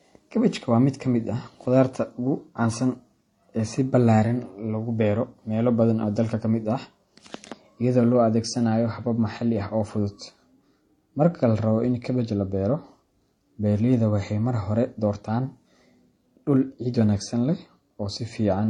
Kabaajka waa mid ka mid ah khudaarta ugu caansan ee si ballaaran loogu beero meelo badan oo dalka ka mid ah, iyadoo loo adeegsanayo habab maxalli ah oo fudud. Marka la rabo in kabaaj la beero, beeraleyda waxay marka hore doortaan dhul ciid wanaagsan leh oo si fiican